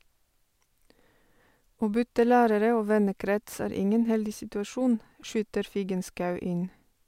Å bytte lærere og vennekrets er ingen heldig situasjon, skyter Figenschou inn.